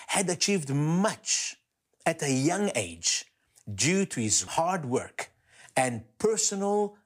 had achieved much at a young age due to his hard work and personal